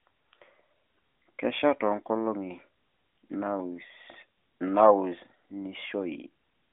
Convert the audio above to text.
Kesha toonkolong'i naaunishoi